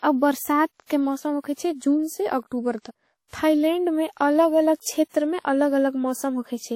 बरसाथ के मौसम हो कहिंचे जून से अक्टूबर तक थाइलन्ड। में अलग अलग छ्षेतर में अलगअलग मौसम हो कहींचे